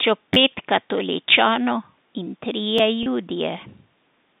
pet katoličanov in trije judje.